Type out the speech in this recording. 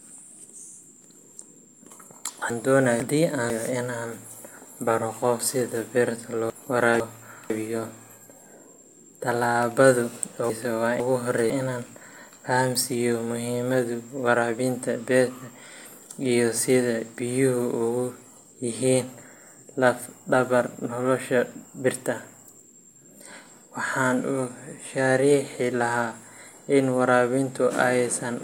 Haddii aan doonayo inaan baro qof sida beerta loo waraabiyo, tallaabada ugu horreysa waa inaan fahamsiiyo muhiimadda waraabinta beerta iyo sida biyuhu ugu yihiin laf dhabar nolosha dhirta. Waxaan u sharixi lahaa in waraabintu aysan